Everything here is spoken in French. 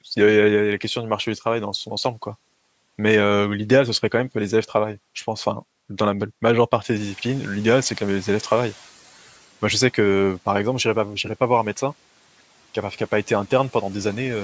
il y a, il y a- il y a la question du marché du travail dans son ensemble, quoi. Mais euh, l'idéal, ce serait quand même que les élèves travaillent. Je pense, enfin, dans la ma- majeure partie des disciplines, l'idéal, c'est que les élèves travaillent. Moi, je sais que, par exemple, j'irai pas, j'irai pas voir un médecin qui a, pas qui a pas été interne pendant des années